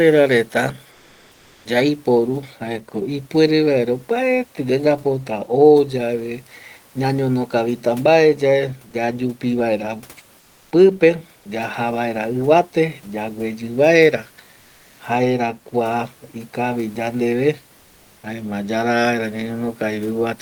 reta yaiporu jaeko ipauere vaera opaete yayapota o yave, ñañono kavita mbae yae, yayupi vaera pipe yaja vaera ivate, yagueyi vaera jaera kua ikavi yandeve jaema yara vaera ñañono kavi ivate